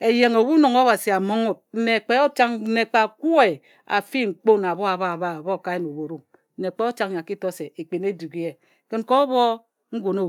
eyenghe ebhu nong Obhasi a monghe wut nne kpe yot chang nne kpe a kue a fii nkpun abho abhae abhae obhokae na obhorum, nne kpe yot chang nnyo a ki to se ekpin e daghi ye kǝn ka obho ngun